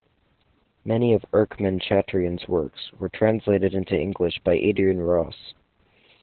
Many of Erckmann-Chatrian's works were translated into English by Adrian Ross.